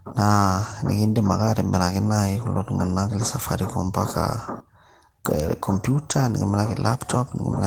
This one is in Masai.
Naa nekidim ake aatamiraki naji kulo tung`anak le safaricom mpaka computer, nikimiraki laptop nikimiraki